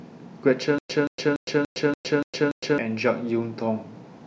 Gretchen and Jek Yeun Thong